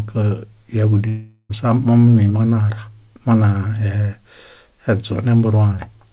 yáġudi sa mómimimonara, mona ee- eźonẽburuãle.